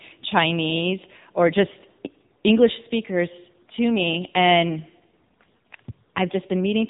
Chinese or just English speakers to me. And I've just been meeting